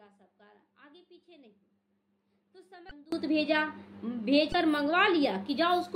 सबका आगे पीछे नहीं तो समझते यमदूत भेजा भेज कर मंगवा लिया कि जाओ उसको